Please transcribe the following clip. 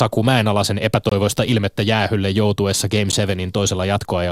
Saku Mäenalaisen epätoivoista ilmettä jäähylle joutuessa Game 7 toisella jatkoajalla